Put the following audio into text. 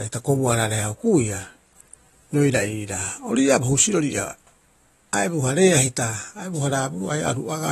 ta kobuaraareha hukuia, roira iiraa. Ori 'iiaa bo husirori a ebuhareea hita, a ebu- haraaboroo haia oru agaa